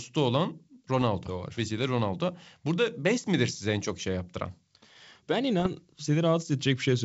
dostu olan Ronaldo. Doğru. Vesile Ronaldo. Burada best midir size en çok şey yaptıran? Ben inan seni rahatsız edecek bir şey